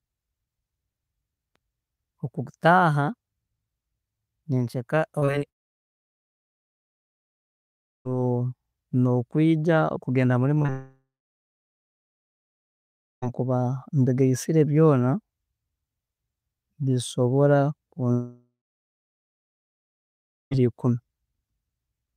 okutaaha nokwija kugenda hamurimo nkuba mbigaisire byoona bisobora ikumi.